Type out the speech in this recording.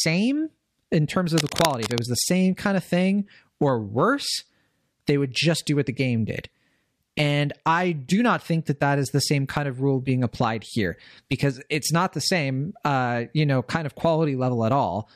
same in terms of the quality, if it was the same kind of thing or worse, they would just do what the game did. And I do not think that that is the same kind of rule being applied here because it's not the same, uh, you know, kind of quality level at all.